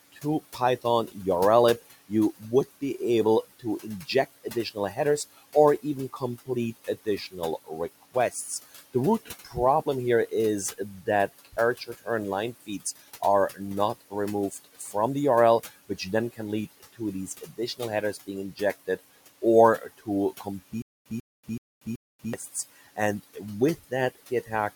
to Python URLLib, you would be able to inject additional headers or even complete additional requests. The root problem here is that carriage return line feeds are not removed from the URL, which then can lead to these additional headers being injected or to complete requests. And with that, the attacker